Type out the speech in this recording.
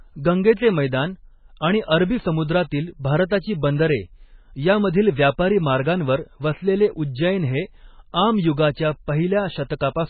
गंगेचे मैदान आणि अरबी समुद्रातील भारताची बंदरे यामधील व्यापारी मार्गांवर वसलेले उज्जैन हे, आम युगाच्या पहिल्या शतकापासून